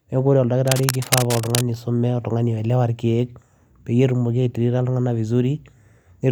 atritaa ilntunganak vizuri